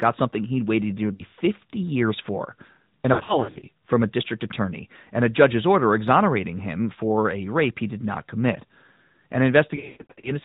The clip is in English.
got something he'd waited nearly 50 years for an apology from a district attorney and a judge's order exonerating him for a rape he did not commit. An investigation by the